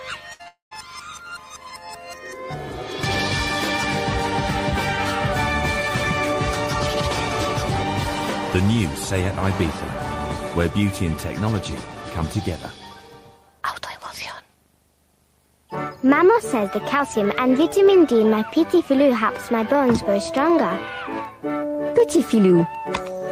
SEAT Ibiza, where beauty and technology come together. Autoemotion. Mama says the calcium and vitamin D in my Petit Filou helps my bones grow stronger. Petit Filou, from